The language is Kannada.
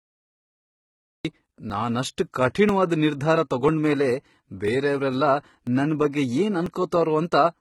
ಬಿಲ್ಡಿಂಗ್ ನಾನಷ್ಟ್ ಕಠಿಣ್ವಾದ್ ನಿರ್ಧಾರ ತಗೊಂಡ್ಮೇಲೆ ಬೇರೇವ್ರೆಲ್ಲ ನನ್ ಬಗ್ಗೆ ಏನ್ ಅನ್ಕೊತಾರೋ ಅಂತ